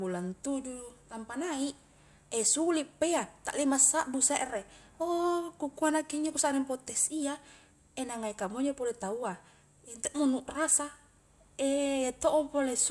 bulang tuju lampa naik, sulik pa iya ta lima sakbu sekre, ou ku kua nakke injo kusakring pattes iya, na ngai kamua injo pole taua, iya tokmo nu rasa iya tokmo pole